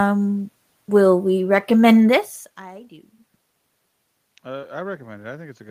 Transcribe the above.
Um, will we recommend this? I do. Uh, I recommend it. I think it's a good movie.